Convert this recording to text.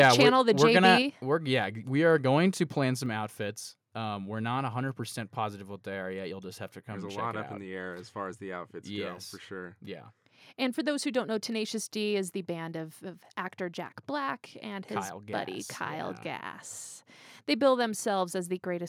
channel we're, the we're JV. Gonna, we're yeah, we are going to plan some outfits um, we're not 100% positive with are yet. You'll just have to come There's a lot up in the air as far as the outfits yes. go, for sure. Yeah. And for those who don't know, Tenacious D is the band of, of actor Jack Black and his Kyle buddy Gass. Kyle yeah. Gass. They bill themselves as the greatest